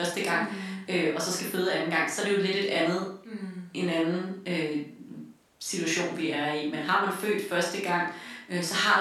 første gang, mm. øh, og så skal føde anden gang, så er det jo lidt et andet, mm. en anden øh, situation, vi er i. Men har man født første gang, øh, så har der